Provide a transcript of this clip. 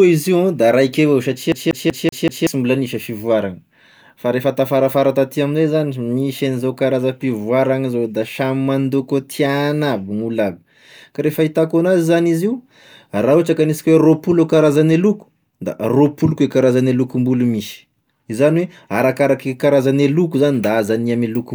izy io da raiky avao satria sy mbola nisy e fivoaragna fa refa tafarafara taty amzay zany zao, nisy an'izao karazam-pivoaragna zao, da samy mandoko e tiàgn'aby gn'olo aby, ka re fahitako an'azy zany izy io, raha ohatra ka hanisika hoe roapolo e karazagne loko, da a roapolo koa e karazagne lokombolo misy, izany hoe arakaraky e karazagne loko zany da aza hany ame